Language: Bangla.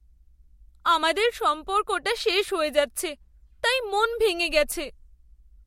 আমাদের সম্পর্কটা শেষ হয়ে যাচ্ছে তাই মন ভেঙে গেছে।